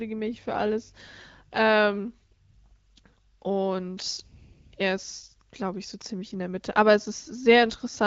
mich für alles. Ähm, und er ist, glaube ich, so ziemlich in der Mitte. Aber es ist sehr interessant